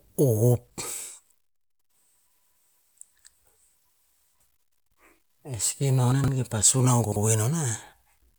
o hop, esi no nan ge pasu nau go wei no na,